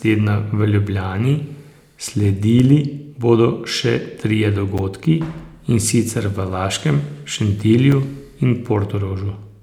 tedna v Ljubljani, sledili bodo še trije dogodki, in sicer v Laškem, Šentilju in Portorožu.